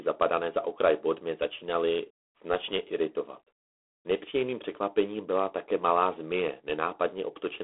zapadané za okraj bodmě začínaly značně iritovat. Nepříjemným překvapením byla také malá zmije, nenápadně obtočená